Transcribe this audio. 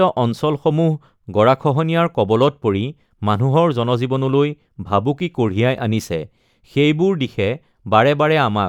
অঞ্চলসমূহ গৰাখহনীয়াৰ কৱলত পৰি মানুহৰ জনজীৱনলৈ ভাবুকি কঢ়িয়াই আনিছে সেইবোৰ দিশে বাৰে বাৰে আমাক